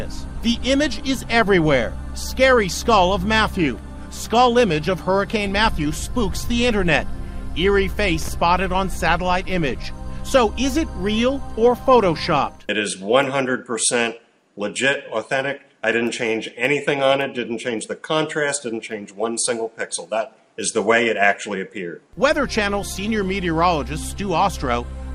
The image is everywhere. Scary skull of Matthew. Skull image of Hurricane Matthew spooks the internet. Eerie face spotted on satellite image. So is it real or photoshopped? It is 100% legit, authentic. I didn't change anything on it, didn't change the contrast, didn't change one single pixel. That is the way it actually appeared. Weather Channel senior meteorologist Stu Ostro